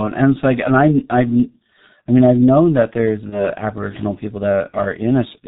blowing. And it's like, and I I've I mean I've known that there's the Aboriginal people that are in